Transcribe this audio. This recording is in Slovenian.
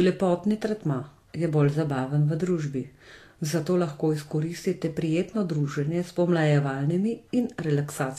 lepotni tretma je bolj zabaven v družbi, zato lahko izkoristite prijetno druženje s pomlajevalnimi in relaksacijskimi